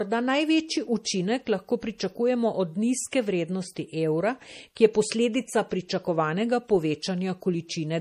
Morda največji učinek lahko pričakujemo od nizke vrednosti evra, ki je posledica pričakovanega povečanja količine